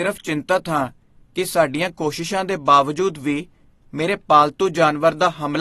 ਸਿਰਫ਼ ਚਿੰਤਤ ਹਾਂ ਕਿ ਸਾਡੀਆਂ ਕੋਸ਼ਿਸ਼ਾਂ ਦੇ ਬਾਵਜੂਦ ਵੀ, ਮੇਰੇ ਪਾਲਤੂ ਜਾਨਵਰ ਦਾ ਹਮਲਾ